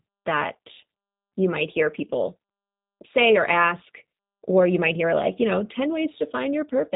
that you might hear people say or ask or you might hear like, you know, 10 ways to find your